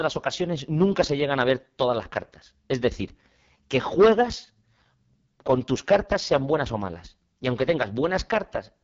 las ocasiones nunca se llegan a ver todas las cartas. Es decir, que juegas con tus cartas sean buenas o malas. Y aunque tengas buenas cartas,